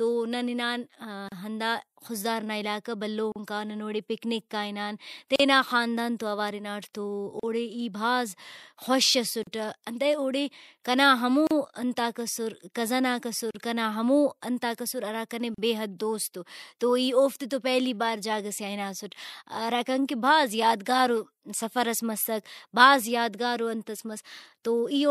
خضدار نا علاقہ بھلونک آ ہنان۔ ای بھاز خوش اسُٹ انتئے کہ ننتو اوار کنا ہمو ہمسر سیالاک اسر ہرافک کنے آن بھاز خڑک او۔ ای اوفتتو اولیکو وار پیشن ہناسٹ۔۔ نن بھاز خوش اسُن ۔ ہموڑے ای او کنا سنگتاک